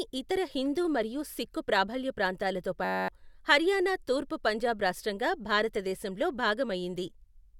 ఇతర హిందూ మరియు సిక్కు ప్రాబల్య ప్రాంతాలతో హర్యానా తూర్పు పంజాబ్ రాష్ట్రంగా భారతదేశంలో భాగమయ్యింది.